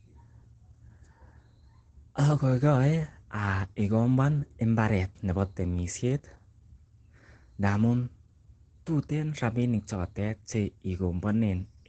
Ogoigoe agombwan mbarte nebo temisiet ndamun tuten rabinik chotet che gombwanen